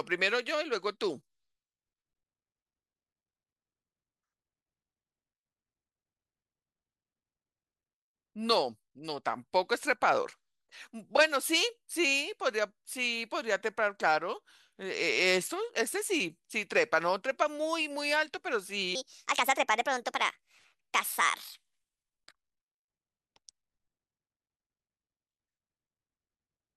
primero yo y luego tú. No, no, tampoco es trepador. Bueno, sí, sí, podría, sí, podría trepar, claro. Eh, eh, esto, este sí, sí trepa, no trepa muy, muy alto, pero sí alcanza a trepar de pronto para cazar.